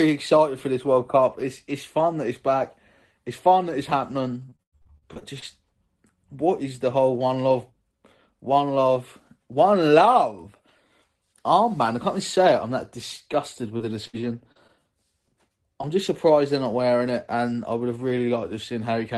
excited for this World Cup. It's, it's fun that it's back. It's fun that it's happening. But just, what is the whole one love, one love, one love? Oh, man, I can't even say it. I'm that disgusted with the decision. I'm just surprised they're not wearing it, and I would have really liked to have seen Harry